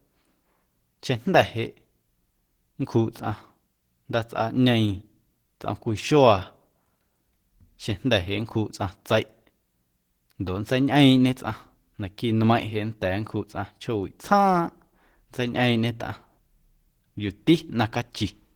xeⁿjnda̱ jeꞌ nncjuꞌ sꞌaⁿ ndaatsꞌaꞌñeeⁿ tsꞌom cwii xuaa xeⁿjnda̱ jeꞌ nncjuꞌ tsꞌaⁿ tseiꞌ ndoꞌ nntseiñꞌeeⁿꞌñe tsꞌaⁿ naquiiꞌ nmeiⁿꞌ jeꞌ nnda̱a̱ nncjuꞌ tsꞌaⁿ chjoowiꞌ tsjaaⁿꞌ nntseiñꞌeeⁿꞌñe tsꞌaⁿ yuuti na cachi.